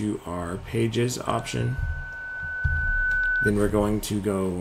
to our pages option. Then we're going to go